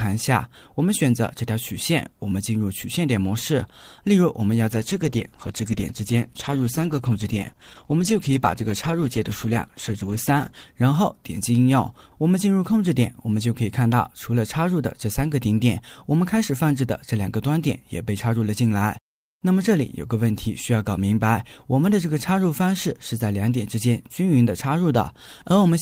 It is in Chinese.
看一下。我们选择这条曲线，我们进入曲线点模式。例如，我们要在这个点和这个点之间插入三个控制点，我们就可以把这个插入界的数量设置为三，然后点击应用。我们进入控制点，我们就可以看到，除了插入的这三个顶点，我们开始放置的这两个端点也被插入了进来。那么这里有个问题需要搞明白，我们的这个插入方式是在两点之间均匀的插入的，而我们